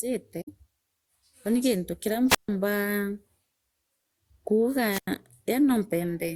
ijite ulini ginti kina mpumbaa kugaa yeeni nompende